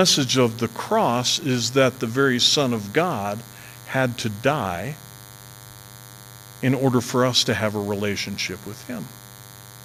message of the cross is that the very Son of God had to die in order for us to have a relationship with Him.